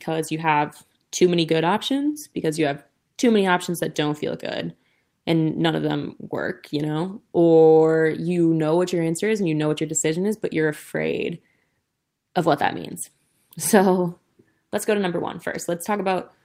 because you have too many good options, because you have too many options that don't feel good and none of them work, you know, or you know what your answer is and you know what your decision is, but you're afraid of what that means. So, let's go to number one first. Let's talk about